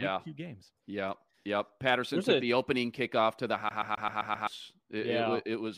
yeah. week games. Yeah. Yep. Patterson took a... the opening kickoff to the house. It, yeah. It, it, was